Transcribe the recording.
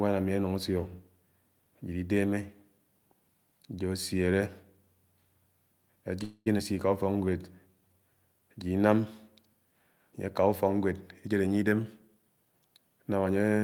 ñwañ àmi anung àsiók ajid idámě ejo àsiere, ajén ànisi-ìká ùfọ́kñwed, ajid inám ánye àká ùfọ́kñwéd ejéd ánuye idém,